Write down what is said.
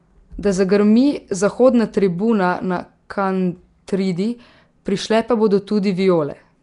Da zagrmi zahodna tribuna na Kantridi, prišle pa bodo tudi Viole.